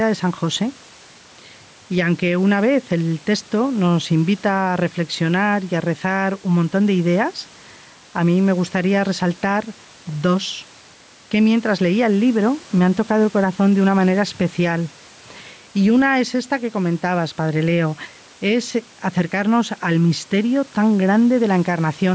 de San José, y aunque una vez el texto nos invita a reflexionar y a rezar un montón de ideas, a mí me gustaría resaltar dos que mientras leía el libro me han tocado el corazón de una manera especial. Y una es esta que comentabas, Padre Leo, es acercarnos al misterio tan grande de la encarnación,